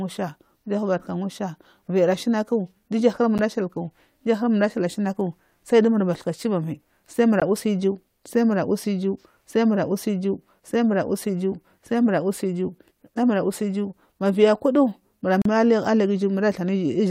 musha ijufobarka musha ijufobarka musha viyiri shinaku du iju ahumul ashili ashna ku sai mura usiya iju sai mura usi iju sai mura usiya iju sai mura usi iju sal mura usiya iju sal mura wusa iju saimura wusiya iju sai mura wusiya iju sai mura wusiya iju sai mura wusiya iju ma viyikudu mura mai aliguju mura abathana iju